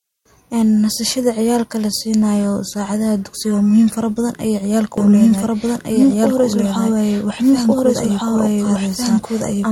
Een nasashada ciyalka lasinayo sacadaxa dugsiga muxiim farabadan aya ciyalka uledaxay, muxiimka uxoreysa waxa waye, wax fahamkoda ayay kor uqadeysa,